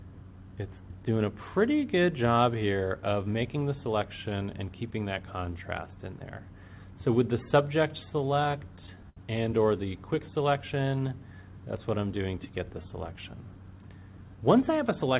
it's doing a pretty good job here of making the selection and keeping that contrast in there. So with the subject select and or the quick selection, that's what I'm doing to get this selection. Once I have a selection